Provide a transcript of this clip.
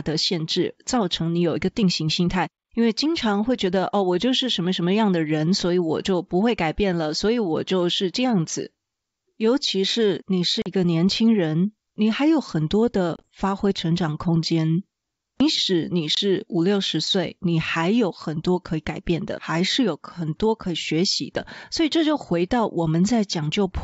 的限制，造成你有一个定型心态。因为经常会觉得哦，我就是什么什么样的人，所以我就不会改变了，所以我就是这样子。尤其是你是一个年轻人，你还有很多的发挥成长空间。即使你是五六十岁，你还有很多可以改变的，还是有很多可以学习的。所以这就回到我们在讲究破